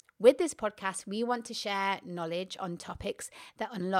With this podcast, we want to share knowledge on topics that unlock